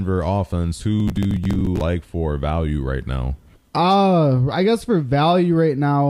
Denver offense, who do you like for value right now? Uh, I guess for value right now,